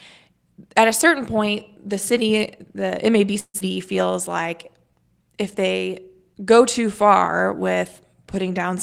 At a certain point, the city, the MABCD feels like if they go too far with putting down